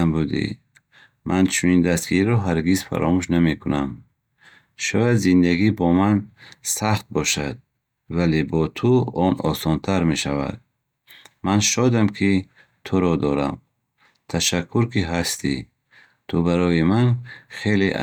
будӣ. Ман чунин дастгириро ҳаргиз фаромӯш намекунам. Шояд зиндагӣ бо ман сахт бошад, вале бо ту он осонтар мешавад. Ман шодам, ки туро дорам. Ташаккур, ки ҳастӣ. Ту барои ман хеле